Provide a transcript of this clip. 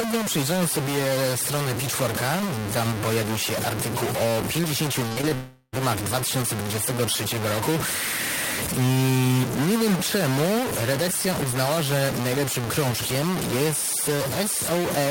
Ostatnio przejrzałem sobie stronę Pitchforka. Tam pojawił się artykuł o 50 najlepszych albumach 2023 roku. I nie wiem czemu redakcja uznała, że najlepszym krążkiem jest SOS